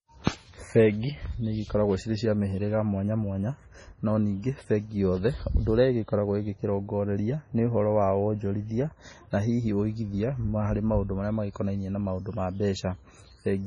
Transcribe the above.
Bengi nĩ igĩkoragwo cirĩ cia mĩhĩrĩga mwanya mwanya, no nĩngĩ bengi yothe ũndũ ũrĩa ĩgĩkoragwo ĩgĩkĩrongoreria nĩ ũhoro wa wonjorithia, na hihi wĩigithia harĩ maũndũ marĩa magĩkonainie na maũndũ ma mbeca. Bengi